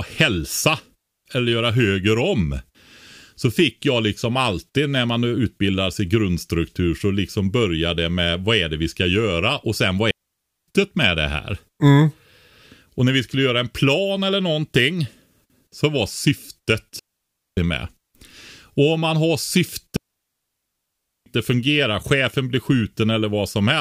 hälsa eller göra höger om, så fick jag liksom alltid när man utbildar sig grundstruktur så liksom började med vad är det vi ska göra och sen vad syftet med det här. Mm. Och när vi skulle göra en plan eller någonting så var syftet med. Och om man har syftet inte fungerar, chefen blir skjuten eller vad som